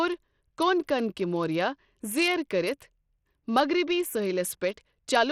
كو٘ر كون كنٕكہِ مورِیہ زیر كرِتھ مغربی سٲحِلس پیٹھ